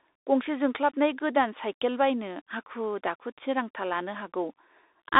गंसे जोंख्लाबनाय गोदान साइकेल बायनो हाखु दाखु थिरांथा लानो हागौ